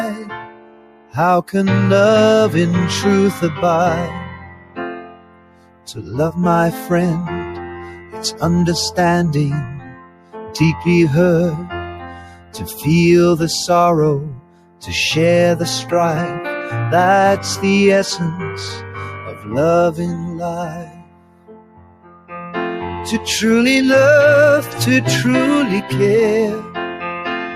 how can love in truth abide? To love my friend, it's understanding, deeply hurt, to feel the sorrow, to share the strife. That's the essence of loving life to truly love, to truly care,